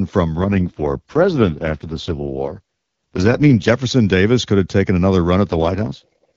from running for president after the Civil War, does that mean Jefferson Davis could have taken another run at the White House?